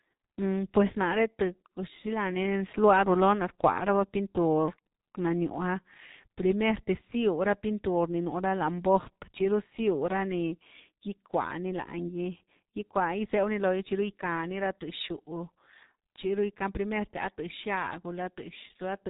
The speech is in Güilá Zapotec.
pues nare thï xilani xlua ni rulo na rckua raba pintur lani gyu’a primerte ziu pintur ni nú lany ra bot tchiru ziu ra ni gickua ni lanygy, gickua, gizew ni lo gy tchiru gicka ni ra tëxgyw, tchiru gickani a primerte’a a tëxgya gula tëx, ra